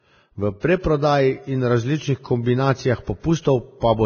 V predprodaji in različnih kombinacijah popustov pa bo